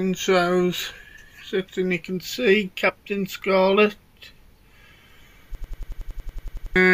shows. So you can see Captain Scarlet, uh,